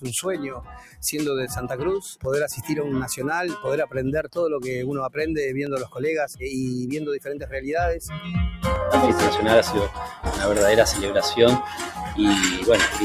un sueño, siendo de Santa Cruz, poder asistir a un nacional, poder aprender todo lo que uno aprende viendo a los colegas e, y viendo diferentes realidades. La nacional ha sido una verdadera celebración y bueno,